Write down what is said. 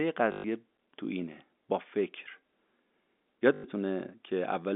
قضیه تو اینه با فکر یادتونه که اول